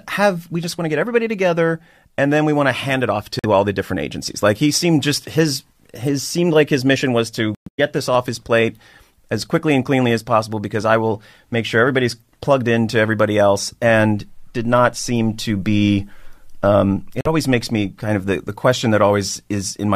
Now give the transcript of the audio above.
have we just want to get everybody together and then we want to hand it off to all the different agencies like he seemed just his his seemed like his mission was to get this off his plate as quickly and cleanly as possible because I will make sure everybody's plugged into everybody else and did not seem to be um, it always makes me kind of the, the question that always is in my